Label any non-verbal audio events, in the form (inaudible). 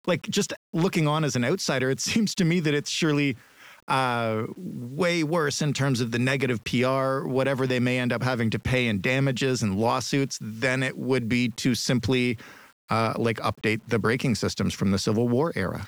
like, just looking on as an outsider, it (laughs) seems to me that it's surely uh, way worse in terms of the negative PR, whatever they may end up having to pay in damages and lawsuits, than it would be to simply uh, like update the braking systems from the Civil War era.